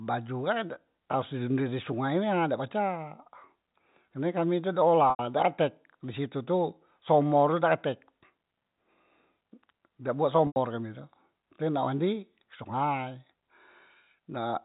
baju kak harus di run dem di sungai nia dak pacak, karne kami tu dak olah dak atek di situ tu somor tu dak atek, dak buat somor kami tu, nte nak mandi ke sungai, nak